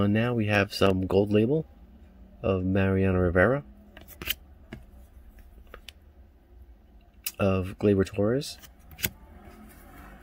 now, we have some gold label of Mariano Rivera. Of Gleyber Torres.